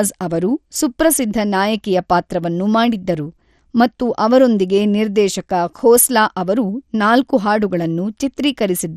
ಅವರು ಸುಪ್ರಸಿದ್ಧ ನಾಯಕಿಯ ಪಾತ್ರವನ್ನು ಮಾಡಿದ್ದರು ಮತ್ತು ಅವರೊಂದಿಗೆ ನಿರ್ದೇಶಕ ಖೋಸ್ಲಾ ಅವರು ನಾಲ್ಕು ಹಾಡುಗಳನ್ನು ಚಿತ್ರೀಕರಿಸಿದ್ದರು.